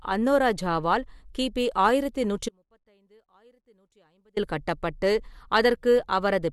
அன்நோராஜாவால் கி. பி. ஆயிரத்தி நூற்று ஐம்பதில் கட்டப்பட்டு அதற்கு அவரது